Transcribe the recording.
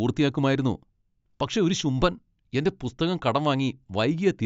പൂർത്തിയാക്കുമായിരുന്നു, പക്ഷേ ഒരു ശുംഭൻ എന്റെ പുസ്തകം കടം വാങ്ങി വൈകിയാ